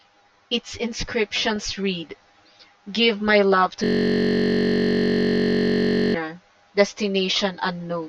Its inscriptions read "Give my love to Mariner-Destination Unknown.